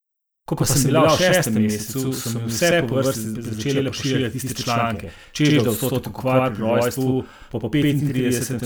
Ko pa sem bila v šestem mesecu, so mi vse po vrsti začele pošiljati tiste članke, češ da odstotek okvar pri rojstvu po petintridesetem